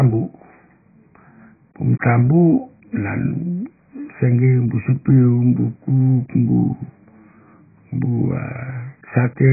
bu, bu matambu malan se gei bu sepeu, bu kuk, bu bu a